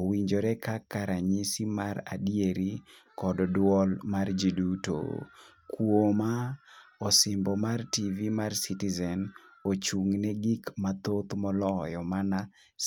Owinjore kaka ranyisi mar adieri kod duol mar ji duto. Kuoma, osimbo mar TV mar citizen ochung'ne gik mathoth moloyo mana